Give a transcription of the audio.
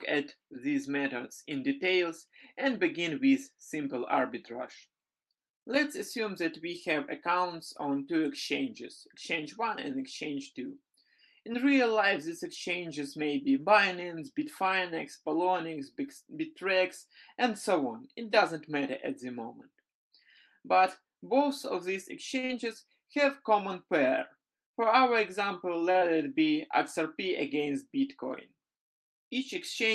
at these methods in details and begin with simple arbitrage. Let's assume that we have accounts on two exchanges, Exchange 1 and Exchange 2. In real life, these exchanges may be Binance, Bitfinex, Poloniex, Bittrex, and so on. It doesn't matter at the moment but both of these exchanges have common pair. For our example, let it be XRP against Bitcoin. Each exchange